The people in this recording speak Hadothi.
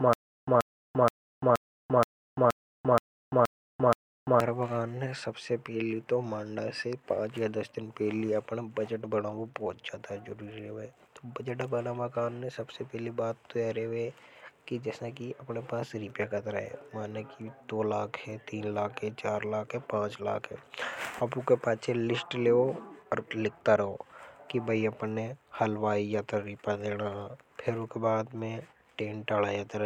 करवा कान ने सबसे पहली तो से पांच या दस दिन पहली अपने बजट बनबा बहुत ज्यादा जरूरी है रेवे बजट बनबा कान ने सबसे पहली बात तोयरे रहे है की जैसा की अपने पास रिपया। फिर ऊके बाद में बर्तन आला ये कतरा